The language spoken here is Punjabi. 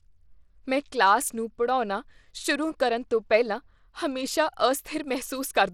ਮੈਂ ਕਲਾਸ ਨੂੰ ਪੜ੍ਹਾਉਣਾ ਸ਼ੁਰੂ ਕਰਨ ਤੋਂ ਪਹਿਲਾਂ ਹਮੇਸ਼ਾਂ ਅਸਥਿਰ ਮਹਿਸੂਸ ਕਰਦਾ